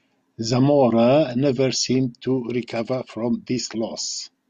Zamora never seemed to recover from this loss.